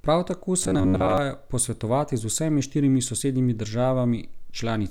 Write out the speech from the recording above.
Prav tako se nameravajo posvetovati z vsemi štirimi sosednjimi državami članicami.